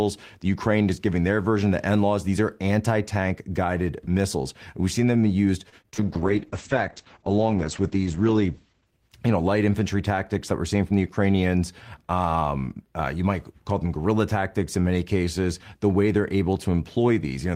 The Ukraine is giving their version, the NLAWs. These are anti tank guided missiles. We've seen them used to great effect along this with these really you know, light infantry tactics that we're seeing from the Ukrainians. Um, uh, you might call them guerrilla tactics in many cases, the way they're able to employ these. You know,